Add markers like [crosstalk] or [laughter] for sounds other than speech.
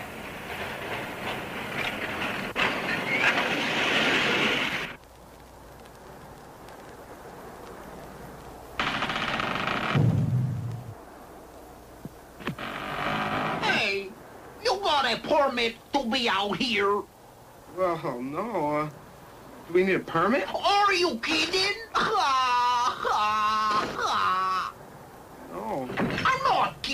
Hey, you got a permit to be out here? Well, no. Uh, do we need a permit? Are you kidding? [laughs]